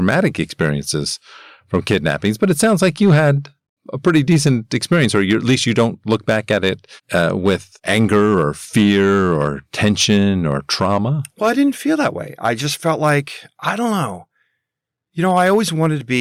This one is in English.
traumatic experiences from kidnappings, but it sounds like you had a pretty decent experience, or you, at least you don't look back at it uh, with anger or fear or tension or trauma. Well, I didn't feel that way. I just felt like I don't know. You know, I always wanted to be